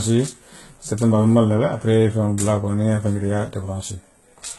baransee fo seriteŋ momaŋ niŋ a faata aperee i feŋo bula a kono niŋ a fenketa i ye a debaranse